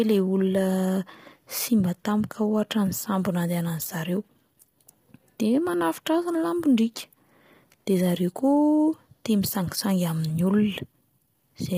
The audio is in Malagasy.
le olona simba tampoka ohatra ny sambo nandehanan'zareo de manavotra azy ny lambondriaka, de zareo koa tia misangisangy amin'ny olona, zay